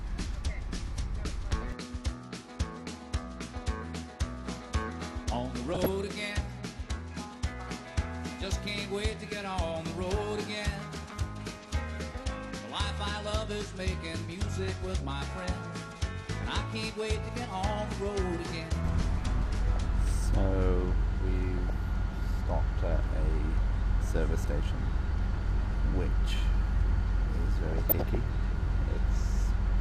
On the road again. Just can't wait to get on the road again life I love is making music with my friends. And I can't wait to get on the road again. So we stopped at a service station, which is very hicky.